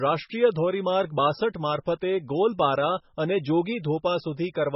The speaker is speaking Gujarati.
રાષ્ટ્રીય ધોરીમાર્ગ બાસઠ મારફતે ગોલપારા અને જોગીઘોપા સુધી